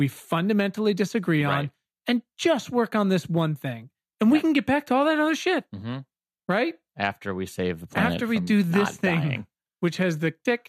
fundamentally disagree on right. and just work on this one thing? And we can get back to all that other shit. Mm-hmm. Right? After we save the planet. After we do this thing, dying. which has the tick